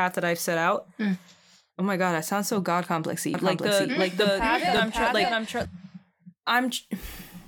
that i've set out mm. oh my god i sound so god complexy like the mm. the path that i'm trying like i'm tr-